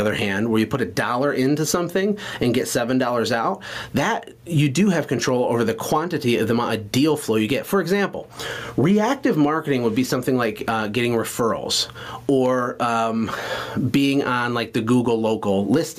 other hand, where you put a dollar into something and get $7 out, that you do have control over the quantity of the amount of deal flow you get. For example, reactive marketing would be something like uh, getting referrals or um, being on like the Google local listing,